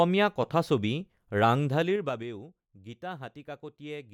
অসমীয়া কথাছবি ৰাংঢালীৰ বাবেও গীতা হাতীকাকতিয়ে